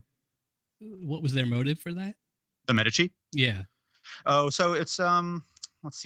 what was their motive for that? The Medici. Yeah. Oh, so it's um, let's see